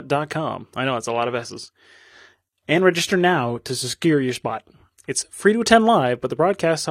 I know it's a lot of S's. And register now to secure your spot. It's free to attend live, but the broadcast